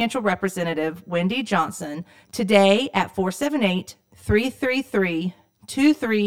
representative, Wendy Johnson, today at 478 333